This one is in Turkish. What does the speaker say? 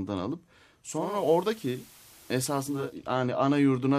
alıp sonra oradaki esasında yani ana yurduna